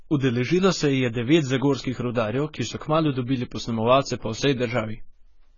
Udeležilo se je je devet zagorskih rudarjev, ki so kmalu dobili posnemovalce po vsej državi.